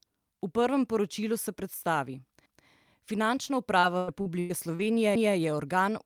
V prvem poročilu se predstavi: "Finančna uprava Republike Slovenije je organ